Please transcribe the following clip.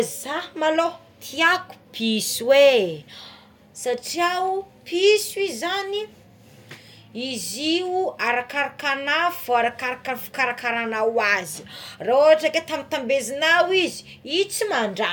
zah malôha tiako aloha piso é satria piso i zagny izy io arakaraka anao fogna arakaraka fikarakaranao azy raha oatra ka oe tambetambezignao izy io tsy mandrangotra